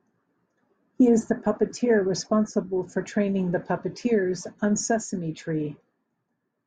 He is the puppeteer responsible for training the puppeteers on "Sesame Tree".